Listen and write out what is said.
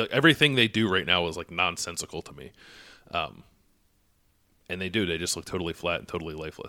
everything they do right now is like nonsensical to me, um, and they do. They just look totally flat and totally lifeless.